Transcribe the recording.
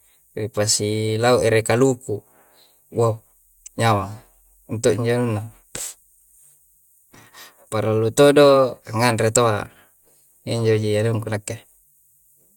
nipasilau' ere kaluku. Boh, nyamang. Minto' injo anunna. Parallu todo' nganre taua. Injo ji anungku nakke.